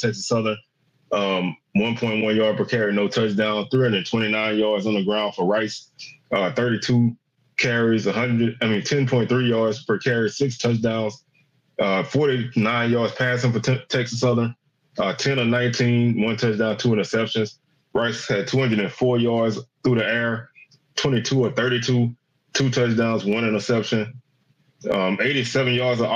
Texas Southern, um, 1.1 yard per carry, no touchdown, 329 yards on the ground for Rice, uh, 32 carries, 100, I mean, 10.3 yards per carry, six touchdowns, uh, 49 yards passing for Texas Southern, uh, 10 or 19, one touchdown, two interceptions. Rice had 204 yards through the air, 22 or 32, two touchdowns, one interception. Um, 87 yards of